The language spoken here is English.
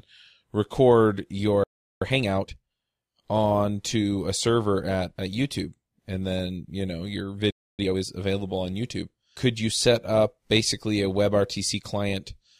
record your Hangout onto a server at, at YouTube. And then, you know, your video is available on YouTube. Could you set up basically a WebRTC client